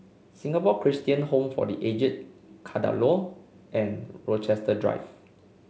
Singapore Christian Home for The Aged Kadaloor and Rochester Drive